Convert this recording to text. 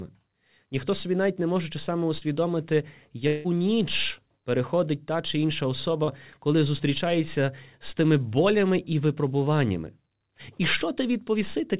Ніхто собі навіть не може часами усвідомити, яку ніч переходить та чи інша особа, коли зустрічається з тими болями і випробуваннями. І що ти відповіси такій